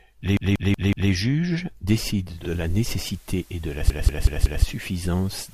Les juges décident de la nécessité et de la suffisance des preuves.